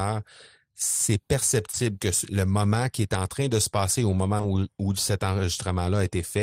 c'est perceptible que le moment qui est en train de se passer au moment où, cet enregistrement-là a été fait,